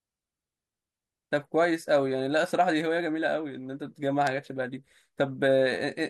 طب كويس قوي يعني لا صراحه دي هوايه جميله قوي ان انت تجمع حاجات شبه دي طب آه، إ- إ-